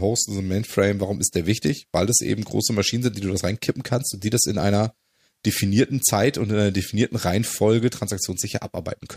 Host, so ein Mainframe, warum ist der wichtig? Weil das eben große Maschinen sind, die du das reinkippen kannst und die das in einer definierten Zeit und in einer definierten Reihenfolge transaktionssicher abarbeiten